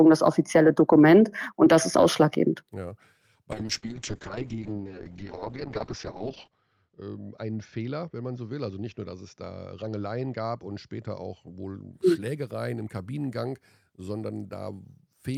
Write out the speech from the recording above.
das offizielle Dokument und das ist ausschlaggebend. Ja. Beim Spiel Türkei gegen äh, Georgien gab es ja auch ähm, einen Fehler, wenn man so will. Also nicht nur, dass es da Rangeleien gab und später auch wohl mhm. Schlägereien im Kabinengang, sondern da fehlen